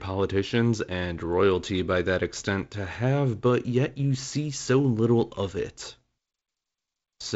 politicians and royalty by that extent to have, but yet you see so little of it. So,